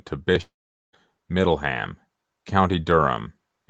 to Bishop Middleham, County Durham,